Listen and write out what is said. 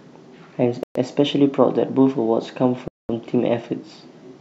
I am especially proud that both awards come from team efforts